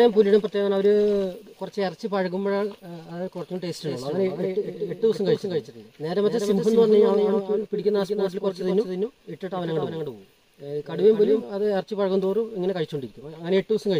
പുലിയുടെയും പ്രത്യേകത അവർ കുറച്ച് ഇറച്ചി പഴകുമ്പോഴാണ് അത് കുറച്ചും ടേസ്റ്റ് ഉണ്ടാവും അങ്ങനെ എട്ട് എട്ട് ദിവസം കഴിച്ചിട്ടുണ്ട് നേരെ മറ്റേ സിംഹം എന്ന് പറഞ്ഞു കഴിഞ്ഞാൽ അവൻ പിടിക്കുന്ന ആ സ്പോട്ടിൽ കുറച്ച് തിന്നും ഇട്ടിട്ട് അവൻ അങ്ങോട്ട് പോകും കടുവയും പുലിയും അത് ഇറച്ചി പഴകും തോറും ഇങ്ങനെ കഴിച്ചുകൊണ്ടിരിക്കും അങ്ങനെ എട്ട് ദിവസം